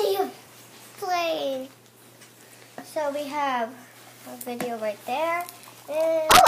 video playing. So we have a video right there. And oh,